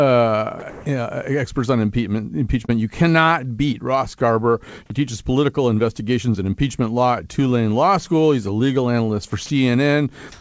uh, uh, experts on impeachment. Impeachment. You cannot beat Ross Garber. He teaches political investigations and impeachment law at Tulane Law School. He's a legal analyst for CNN,